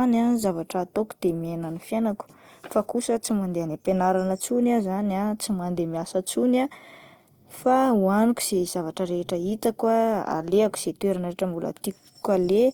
tany ah, ny zavatra ataoko de miaina ny fiainako fa kosa tsy mandeha any ampianarana intsony ah ,tsy mandeha miasa tsony ah fa hoaniko izay zavatra rehetra hitako ah, alehako izay toerana rehetra mbola tiako aleha